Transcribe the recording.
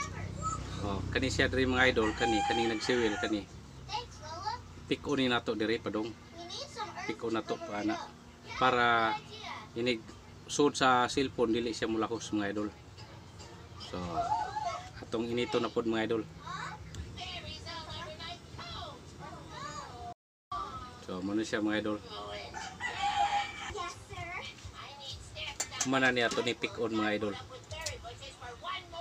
oh, kani siya diri mga idol kani kani nagsiwil kani pick on ni nato diri padong pick on nato pa na para inig sud sa cellphone dili siya mulakos mga idol so atong inito na pod mga idol so muna siya mga idol mana niya to ni pick on mga idol